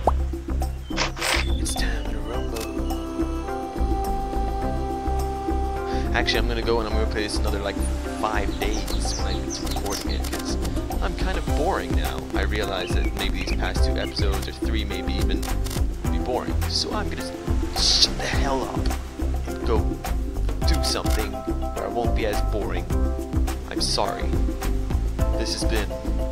It's time to rumble. Actually, I'm gonna go and I'm gonna play this another, like, five days when I recording it. I'm kind of boring now. I realize that maybe these past two episodes, or three maybe even, be boring. So I'm gonna shut the hell up and go do something where I won't be as boring. I'm sorry. This has been